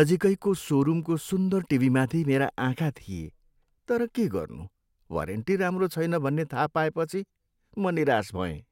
नजिकैको सोरुमको सुन्दर टिभीमाथि मेरा आँखा थिेए तर के गर्नु वारेन्टी राम्रो छैन भन्ने थाहा पाएपछि म निराश भएँ।